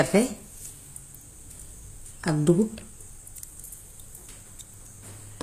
gerte ak dugub